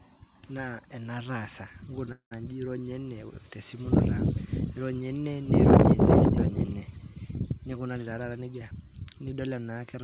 naa ena taasa nkuna inji ronya ene niirony ene niirony ene, nikunari tataata neija ning'uraa enaa